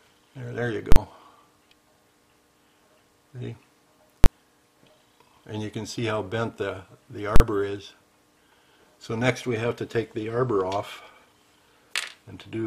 there, there you go See? And you can see how bent the, the arbor is. So next we have to take the arbor off. And to do